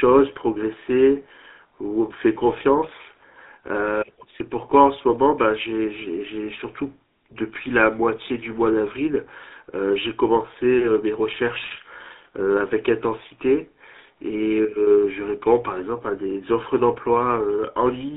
choses, progresser vous me faites confiance. Euh, c'est pourquoi en ce moment, bah, j'ai, j'ai- j'ai surtout depuis la moitié du mois d'avril, euh, j'ai commencé euh, mes recherches euh, avec intensité et euh, je réponds par exemple à des offres d'emploi euh, en ligne